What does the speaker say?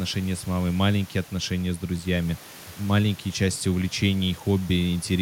отношения с мамой, маленькие отношения с друзьями, маленькие части увлечений, хобби,